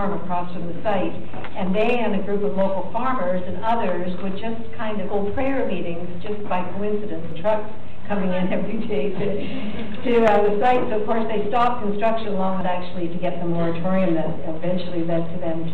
farm across from the site. And they and a group of local farmers and others would just kind of whole prayer meetings just by coincidence in big trucks coming in every day to, to uh, the site. So of course they stopped construction long actually to get the moratorium that eventually led to them